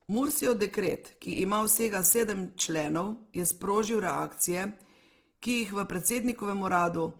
Mursijev dekret, ki ima vsega sedem členov, je sprožil reakcije, ki jih v predsednikovem uradu